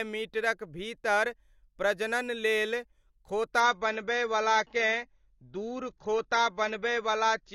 मीटरक भीतर प्रजनन लेल खोता बनबयवलाकेँ दूर खोता बनबयवला